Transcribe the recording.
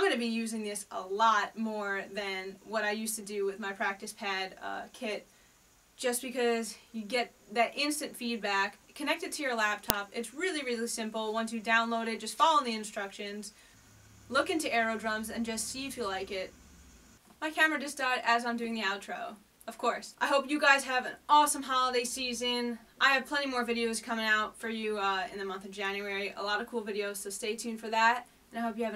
going to be using this a lot more than what I used to do with my practice pad uh, kit just because you get that instant feedback. Connect it to your laptop. It's really, really simple. Once you download it, just follow the instructions. Look into Aerodrums and just see if you like it. My camera just died as I'm doing the outro of course. I hope you guys have an awesome holiday season. I have plenty more videos coming out for you uh, in the month of January. A lot of cool videos, so stay tuned for that. And I hope you have